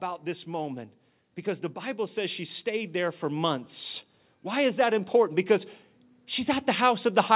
about this moment because the Bible says she stayed there for months. Why is that important? Because she's at the house of the high